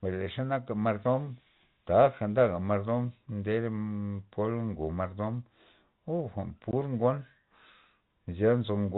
mbay le xenak mardon taja nda mardon nde re pola ngo mardom o jwa'n pur ngon zya nzo ngon